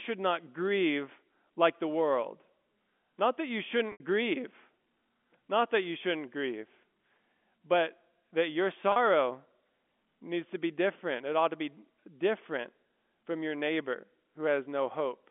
should not grieve like the world. Not that you shouldn't grieve, not that you shouldn't grieve, but that your sorrow needs to be different. It ought to be different from your neighbor who has no hope.